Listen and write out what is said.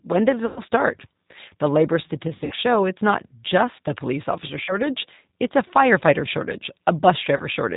when did it start? The labor statistics show it's not just a police officer shortage, it's a firefighter shortage, a bus driver shortage,